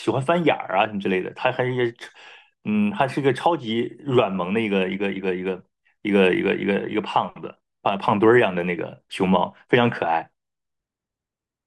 喜欢翻眼儿啊什么之类的，他还是一个，嗯，他是个超级软萌的一个一个一个一个一个一个一个一个胖子，胖胖墩儿一样的那个熊猫，非常可爱，